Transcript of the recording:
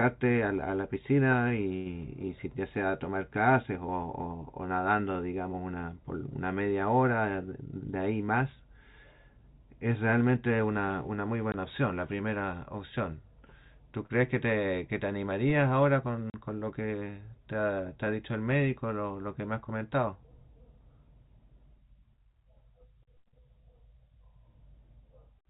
acercarte a la, a la piscina y, y si, ya sea tomar clases o, o- o nadando, digamos, una, por una media hora, de, de ahí más, es realmente una, una muy buena opción, la primera opción. ¿Tú crees que te, que te animarías ahora con, con lo que te ha, te ha dicho el médico, lo, lo que me has comentado?